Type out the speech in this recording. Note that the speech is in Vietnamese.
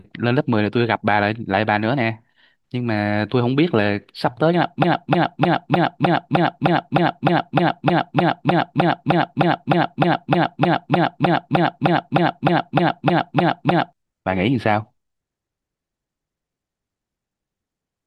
lên lớp 10 là tôi gặp bà lại lại bà nữa nè. Nhưng mà tôi không biết là sắp tới nha, 3 Bà nghĩ như sao?